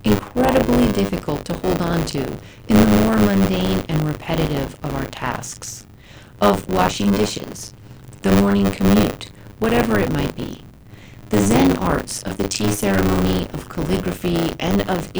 incredibly difficult to hold on to in the more mundane and repetitive of our tasks. Of washing dishes, the morning commute, whatever it might be. The Zen arts of the tea ceremony, of calligraphy, and of